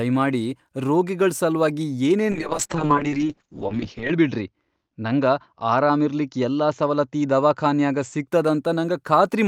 ದಯ್ಮಾಡಿ ರೋಗಿಗಳ್ ಸಲ್ವಾಗಿ ಏನೇನ್ ವ್ಯವಸ್ಥಾ ಮಾಡಿರಿ ವಮ್ಮಿ ಹೇಳ್ಬಿಡ್ರಿ. ನಂಗ ಆರಾಮಿರ್ಲಿಕ್ ಯಲ್ಲಾ ಸವಲತ್ ಈ ದವಾಖಾನ್ಯಾಗ ಸಿಗ್ತದಂತ ನಂಗ ಖಾತ್ರಿ